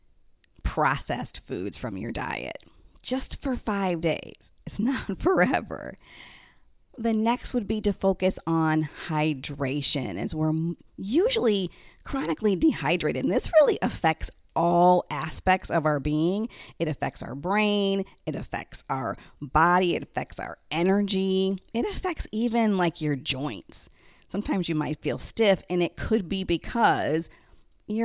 processed foods from your diet. Just for 5 days. It's not forever. The next would be to focus on hydration, as we're usually chronically dehydrated. And this really affects all aspects of our being. It affects our brain, it affects our body, it affects our energy, it affects even like your joints. Sometimes you might feel stiff, and it could be because you're